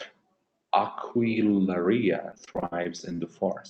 "Aquilaria" thrives in the forest.